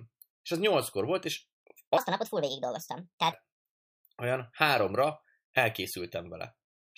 És az nyolckor volt, és azt a napot full végig dolgoztam. Tehát olyan háromra elkészültem vele. És